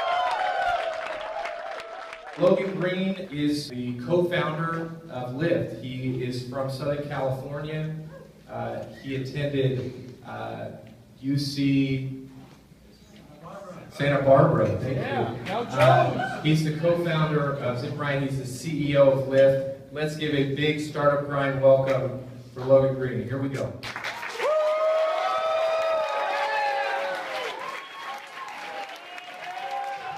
Logan Green is the co-founder of Lyft. He is from Southern California. Uh, he attended uh, UC Santa Barbara. Thank yeah, you. Uh, he's the co-founder of Ryan. He's the CEO of Lyft. Let's give a big startup grind welcome for Logan Green. Here we go.